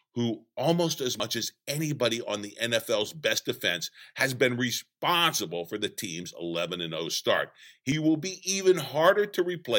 who, almost as much as anybody on the NFL's best defense, has been responsible for the team's 11 0 start. He will be even harder to replace